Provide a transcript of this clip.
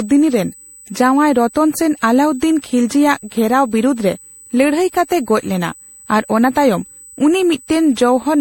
ᱯᱚᱫᱢᱤᱱᱤᱨᱮᱱ ᱡᱟᱣᱟᱭ ᱨᱚᱛᱚᱱ ᱥᱮᱱ ᱟᱞᱟᱩᱫᱫᱤᱱ ᱠᱷᱤᱞᱡᱤ ᱟᱜ ᱜᱷᱮᱨᱟᱣ ᱵᱤᱨᱩᱫᱷ ᱨᱮ ᱞᱟᱹᱲᱦᱟᱹᱭ ᱠᱟᱛᱮ ᱜᱚᱡᱽ ᱞᱮᱱᱟ ᱟᱨ ᱚᱱᱟ ᱛᱟᱭᱚᱢ ᱩᱱᱤ ᱢᱤᱫᱴᱟᱝ ᱡᱚᱣᱦᱚᱨ